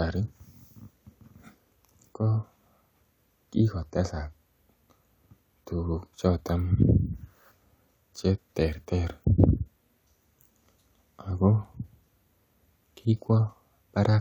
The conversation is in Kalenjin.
ko ki kotesak tuguk choton Che terter ago kikwo barak